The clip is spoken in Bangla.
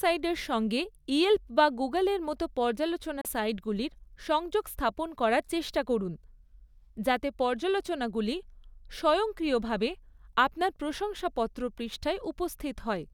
ওয়েবসাইটের সঙ্গে ইয়েল্প বা গুগলের মতো পর্যালোচনা সাইটগুলির সংযোগ স্থাপন করার চেষ্টা করুন যাতে পর্যালোচনাগুলি স্বয়ংক্রিয়ভাবে আপনার প্রশংসাপত্র পৃষ্ঠায় উপস্থিত হয়৷